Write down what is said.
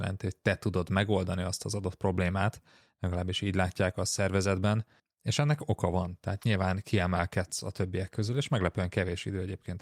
jelenti, hogy te tudod megoldani azt az adott problémát, legalábbis így látják a szervezetben, és ennek oka van, tehát nyilván kiemelkedsz a többiek közül, és meglepően kevés idő egyébként